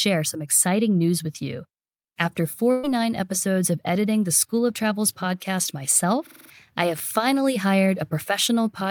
share some exciting news with you. After 49 episodes of editing the School of Travels podcast myself, I have finally hired a professional